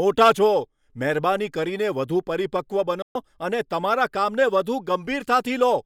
મોટા છો! મહેરબાની કરીને વધુ પરિપક્વ બનો અને તમારા કામને વધુ ગંભીરતાથી લો.